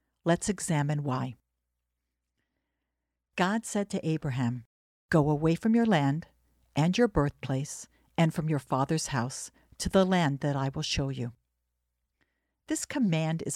Let's examine why. God said to Abraham, Go away from your land and your birthplace and from your father's house to the land that I will show you. This command is